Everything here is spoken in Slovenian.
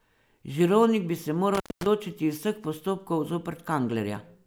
Žirovnik bi se moral izločiti iz vseh postopkov zoper Kanglerja.